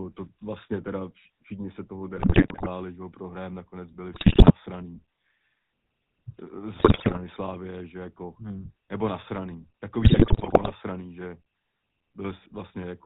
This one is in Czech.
to vlastně teda všichni se toho derby jako báli, že ho prohrajem, nakonec byli všichni nasraný ze strany Slávě, že jako, hmm. nebo nasraný. Takový jako poho nasraný, že byl vlastně jako,